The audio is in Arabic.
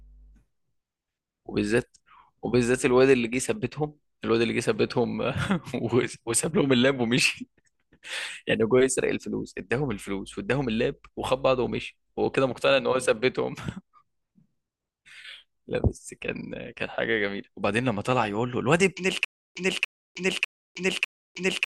وبالذات وبالذات الواد اللي جه ثبتهم الواد اللي جه ثبتهم و- وساب لهم اللاب ومشي يعني هو جاي يسرق الفلوس اداهم الفلوس واداهم اللاب وخد بعضه ومشي هو كده مقتنع ان هو ثبتهم لا بس كان كان حاجة جميلة وبعدين لما طلع يقول له الواد ابن الكلب